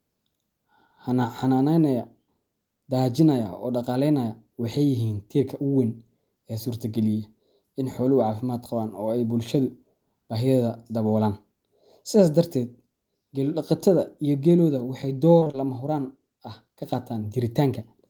xanaaneynaya, daajinaya oo dhaqaaleynaya, waxay yihiin tiirka ugu weyn ee suurtageliya in xooluhu caafimaad qabaan oo ay bulshada baahiyaheeda daboolaan. Sidaas darteed, gelu daqatada iyo geelooda waxay door lama huraan ah ka qaataan jiritaanka,